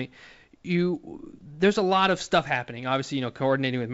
you there's a lot of stuff happening. Obviously, you know, coordinating with